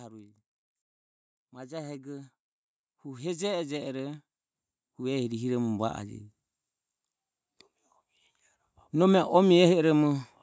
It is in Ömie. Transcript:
Majehego hu heje e je ero hu ehi rihiromoromo va a jeje nome omie ehi o romo